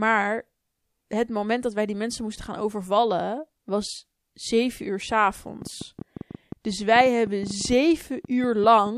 Maar het moment dat wij die mensen moesten gaan overvallen was zeven uur s'avonds. Dus wij hebben zeven uur lang